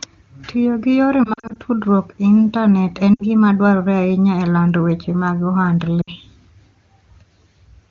Tiyo gi yore mag tudruok e intanet en gima dwarore ahinya e lando weche mag ohand le.